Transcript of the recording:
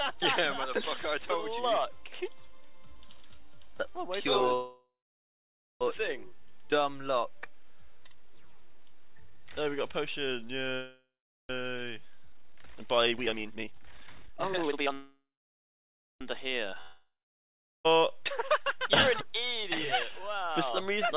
yeah, motherfucker! I told Look. you. Wait, pure thing. dumb luck. Oh, we got a potion, yay! And by we, I mean me. Oh, it'll be under here. Oh! You're an idiot! Wow! For some reason,